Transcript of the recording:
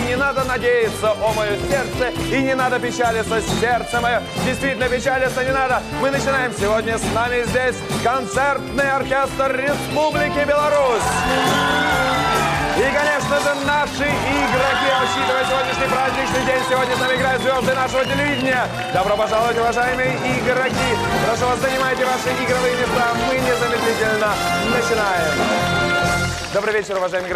не надо надеяться, о мое сердце, и не надо печалиться, сердце мое. Действительно, печалиться не надо. Мы начинаем сегодня с нами здесь концертный оркестр Республики Беларусь. И, конечно же, наши игроки, учитывая сегодняшний праздничный день, сегодня с нами играют звезды нашего телевидения. Добро пожаловать, уважаемые игроки. Прошу вас, занимайте ваши игровые места. Мы незамедлительно начинаем. Добрый вечер, уважаемые